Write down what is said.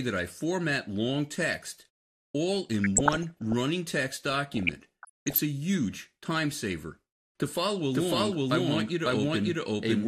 that I format long text all in one running text document. It's a huge time saver. To follow along, I want you to open a